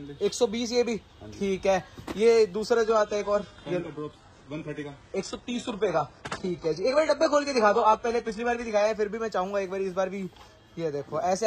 एक सौ बीस ये भी हाँ ठीक है ये दूसरा जो आता है एक और एक सौ तीस रूपए का ठीक है जी एक बार डब्बे खोल के दिखा दो आप पहले पिछली बार भी दिखाया है फिर भी मैं चाहूंगा एक बार इस बार भी ये देखो ऐसे